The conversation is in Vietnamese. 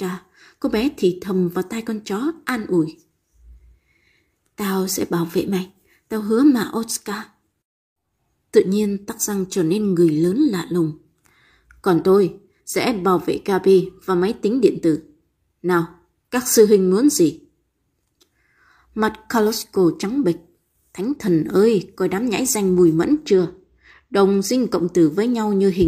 Cô bé thì thầm vào tai con chó, an ủi. Tao sẽ bảo vệ mày, tao hứa mà Oscar. Tự nhiên tắc răng trở nên người lớn lạ lùng. Còn tôi sẽ bảo vệ capi và máy tính điện tử. Nào, các sư huynh muốn gì? Mặt Carlosco trắng bệch, Thánh thần ơi, coi đám nhãi danh mùi mẫn chưa? Đồng sinh cộng tử với nhau như hình